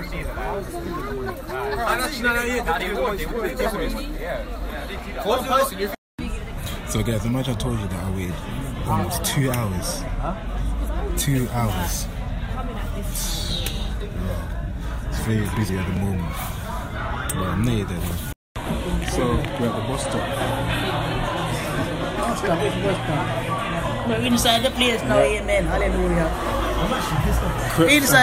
guys, imagine I told you that I waited almost two hours. Two hours. It's very busy at the moment. But I'm near there though. So we're at the bus stop. Bus stop, bus stop. We're inside the place now, amen. Hallelujah. Inside,